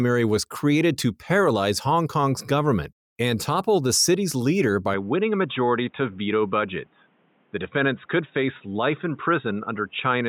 was created to paralyze Hong Kong's government and topple the city's leader by winning a majority to veto budgets. The defendants could face life in prison under China's